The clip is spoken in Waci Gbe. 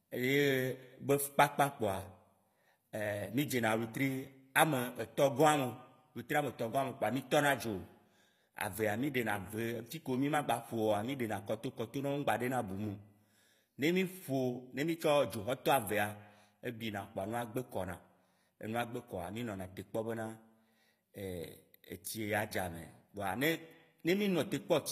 eye be kpakpã kpoa mì dzena wetri ametɔgɔa me, wetri ametɔgɔa me kpoa mì tɔna dzo avea, mì ɖena ve, fi kewo mì ma gba ƒo oa míɖena kɔto kɔto nɔwo ɖona bu me o. Ne mì ƒo ne mì tsɔ dzo tsɔ tɔa vea ebina kpoa nua gbe kɔna, ne nua gbe kɔa, mì nɔna te kpɔ be etsi ya dza mɛɛɛ, kpoa ne mí nɔte kpɔ tsi